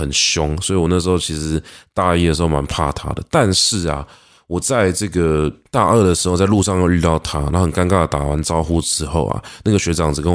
很凶，所以我那时候其实大一的时候蛮怕他的。但是啊，我在这个大二的时候在路上又遇到他，那很尴尬的打完招呼之后啊，那个学长只跟